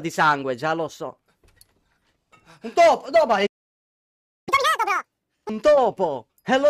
di sangue, già lo so. Un topo! No, ma hai indovinato, bro! Un topo! E allora